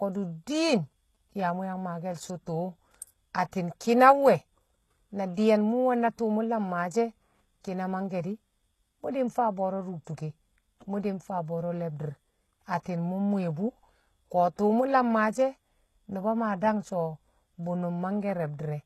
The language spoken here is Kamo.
ko̱dṵ din yaa mṵ yang maake̱l sṵṵ tṵṵ attin kina nwe̱ na di̱ye̱n mṵ we̱ na tṵṵ mṵ lam maashi e̱ kina mangke̱ di̱ mṵ di̱ mudin faa bo̱o̱ro̱ ruktuke mṵ di̱ nfaa bo̱o̱ro̱ le̱bdi̱r atti̱n mṵ mwi̱bṵ ko tṵṵ mṵ lam mashi e̱, nṵba maa dang so̱ bṵna̱m mangke reb di̱re̱,